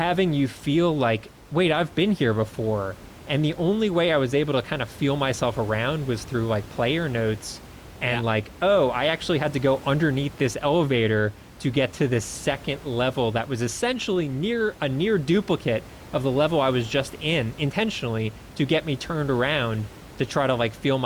having you feel like, wait, I've been here before. And the only way I was able to kind of feel myself around was through like player notes and yeah. like, oh, I actually had to go underneath this elevator to get to this second level that was essentially near a near duplicate of the level I was just in intentionally to get me turned around to try to like feel